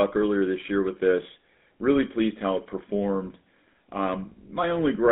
buck earlier this year with this. Really pleased how it performed. Um, my only